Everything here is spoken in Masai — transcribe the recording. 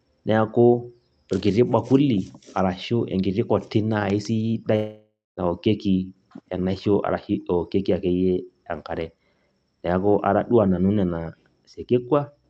neeku orkiti bakuli arashu enkiti koti nai siidai naokieki enaisho arashu eokieki akeyie enkare. Neeku atadua nanu nena sekekwa,